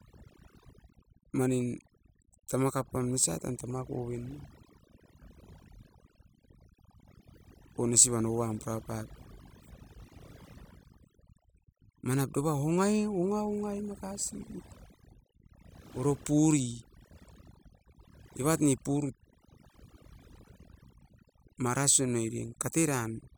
manin tamakap pam nesia tan tamakoven no oh nesivan ouan purapapi manap dova ongaie onga makasi oro puri evat ne purut marasionoi eren kateran